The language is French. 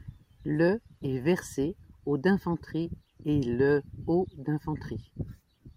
Le et versé au d'infanterie et le au d'infanterie.